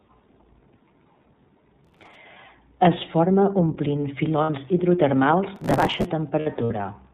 Es forma omplint filons hidrotermals de baixa temperatura.